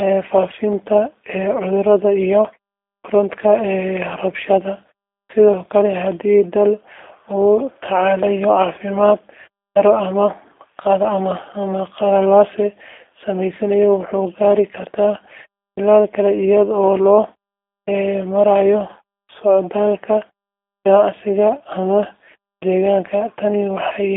faafitaanka cudurrada iyo kororka rabshadaha. Sidoo kale, haddii dal uu la tacaalayo caafimaad darro ama qalalaase, saameyntaasi waxay gaadhi kartaa dalal kale iyadoo loo marayo socdaalka, ganacsiga ama deegaanka. Tani waxay